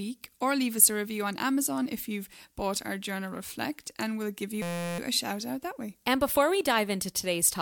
week, or leave us a review on Amazon if you've bought our journal Reflect, and we'll give you a shout out that way. And before we dive into today's